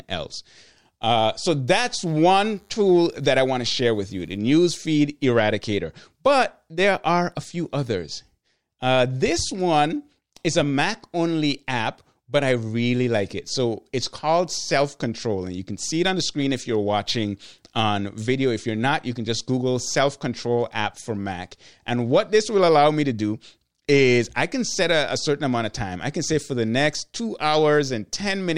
else. Uh, so that's one tool that I want to share with you the newsfeed eradicator. But there are a few others. Uh, this one is a Mac only app, but I really like it. So it's called Self Control, and you can see it on the screen if you're watching on video. If you're not, you can just Google Self Control app for Mac. And what this will allow me to do is I can set a, a certain amount of time. I can say for the next two hours and 10